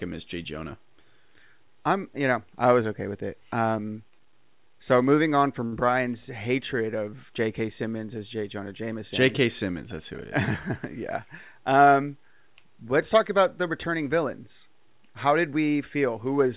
him as J. Jonah. I'm, you know, I was okay with it. Um, so moving on from Brian's hatred of J.K. Simmons as J. Jonah Jameson. J.K. Simmons, that's who it is. yeah. Um, let's talk about the returning villains. How did we feel? Who was